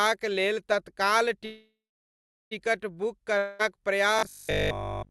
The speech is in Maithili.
लेल तत्काल टिकट बुक करबाक प्रयास कयलहुँ